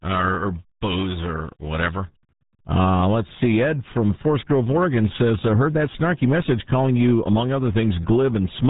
Or, or booze or whatever. Uh, let's see. Ed from Forest Grove, Oregon says, I heard that snarky message calling you, among other things, glib and